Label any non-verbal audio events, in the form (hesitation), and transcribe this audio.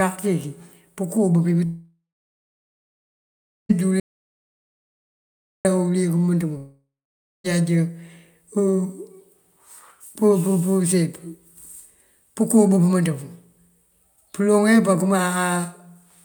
bëki pënkub bundu díwëlin mëneej use (hesitation) pënkub pënt pun. Pëloŋ ajá pankëma